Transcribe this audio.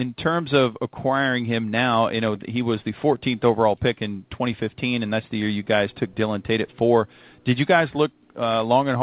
in terms of acquiring him now, you know he was the 14th overall pick in 2015, and that's the year you guys took Dillon Tate at four. Did you guys look uh, long and